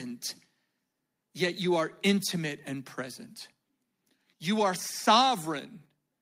yet you are intimate and present. You are sovereign,